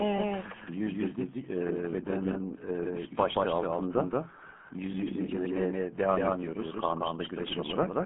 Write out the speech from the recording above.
Evet. Yüz dedik, e, beden e, üst başlığı altında yüzü incelemeye devam ediyoruz kamusla güreş olarak.